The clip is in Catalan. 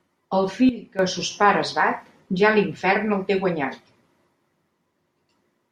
El fill que a sos pares bat, ja l'infern el té guanyat.